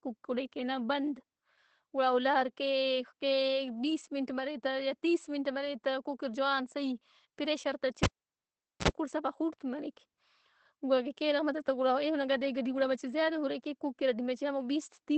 ککڑئے کینہ بند۔ گڑا او لہر کیک کیک بیست منٹ مرے تہ یا تیس منٹ مرے تہ۔ کُکر جوان صحیح پریشر تہ ککڑ صفا خوڑت مریک۔ گُڑا اگہ کینہ متوس تا تو ایہن انگا دیگ ئٹی گڑا مچہ زیادہ اُرے کیک۔ کُکرئٹی مچہ ہمو بیست تیس